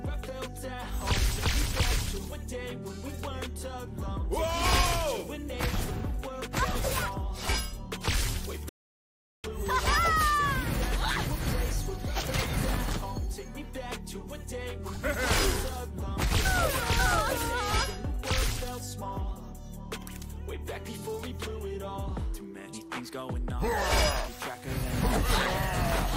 day when we weren't alone. Whoa! When we were small. Way blew it up. Take me back to a place where I felt at home. Take me back to a day when we weren't alone. When the world felt small. Way back before we blew it all. Too many things going on. Keep track of them.